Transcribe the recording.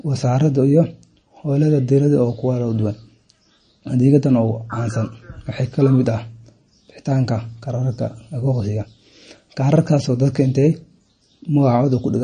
wasaarado iyo hay’ado dowladeed oo kala duwan. Adeegyada ugu caansan waxaa ka mid ah bixinta kaararka aqoonsiga oo magacoda kudagan